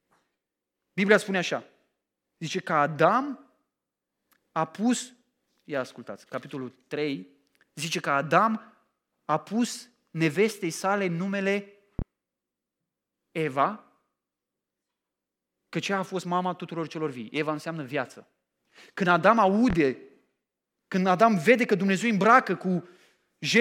Biblia spune așa, zice că Adam a pus, ia ascultați, capitolul 3, zice că Adam a pus nevestei sale numele Eva, că cea a fost mama tuturor celor vii. Eva înseamnă viață. Când Adam aude, când Adam vede că Dumnezeu îi îmbracă cu